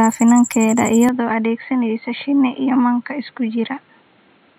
finankeeda iyadoo adeegsanaysa shinni iyo manka isku jira.